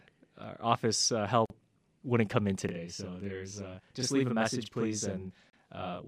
our office uh, help wouldn't come in today, so there's uh, just leave a message, please, and uh,